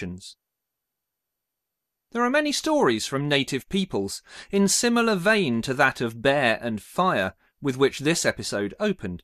There are many stories from native peoples in similar vein to that of bear and fire with which this episode opened.